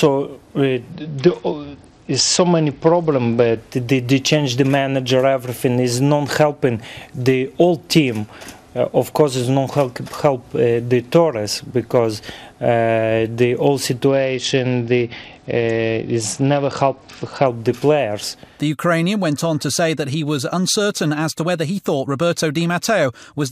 uh, the, uh, is so many problem but they, they change the manager everything is not helping the old team uh, of course, it's not help, help uh, the tourists because uh, the whole situation the is never help help the players. The Ukrainian went on to say that he was uncertain as to whether he thought Roberto Di Matteo was